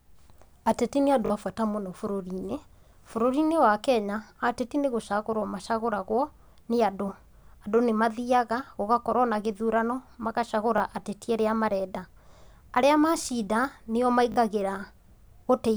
Ateti nĩ andũ a bata mũno bũrũri-inĩ, bũrũri-inĩ wa Kenya, ateti nĩ gũcagũrwo macagũragwo, nĩ andũ. Andũ nĩ mathiaga, gũgakorũo na gĩthurano, magacagũra ateti arĩa marenda. Arĩa macinda, nĩ o maingagĩra